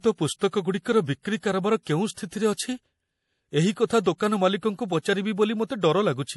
ପୁସ୍ତକଗୁଡ଼ିକର ବିକ୍ରି କାରବାର କେଉଁ ସ୍ଥିତିରେ ଅଛି, ଏହି କଥା ଦୋକାନ ମାଲିକଙ୍କୁ ପଚାରିବି ବୋଲି ମୋତେ ଡର ଲାଗୁଛି।